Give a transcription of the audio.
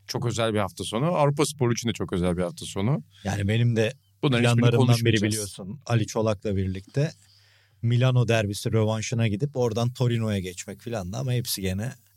çok özel bir hafta sonu. Avrupa sporu için de çok özel bir hafta sonu. Yani benim de Bunların planlarımdan biri biliyorsun Ali Çolak'la birlikte Milano derbisi rövanşına gidip oradan Torino'ya geçmek filan da ama hepsi gene